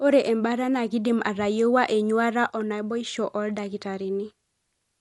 Ore embaata na kindim atayieuwua enyuata onaibosho oldakitarini.